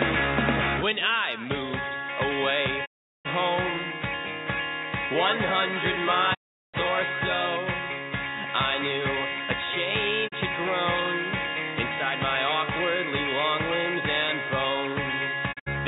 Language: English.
100 miles or so, I knew a change had grown inside my awkwardly long limbs and bones.